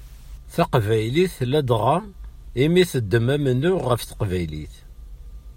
Taqbaylit ladɣa i mi teddem amennuɣ ɣef teqbaylit.